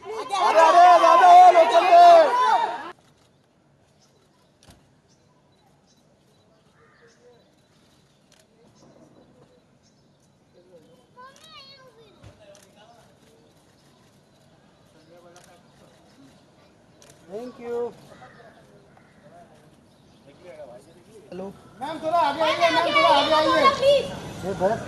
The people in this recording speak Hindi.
अरे थैंक यू हेलो मैम थोड़ा आगे आइए मैम थोड़ा आगे आइए ये बस